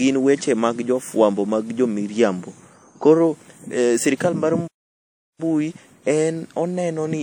gin weche mag jo fwambo mag jo miriambo, koro sirikal mar mbui en oneno ni